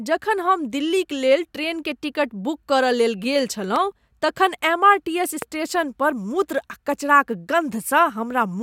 जखन हम दिल्लीक लेल ट्रेन के टिकट बुक करय लेल गेल छलहुँ तखन एमआरटीएस स्टेशन पर मूत्र आ कचराक गन्धसँ हमरा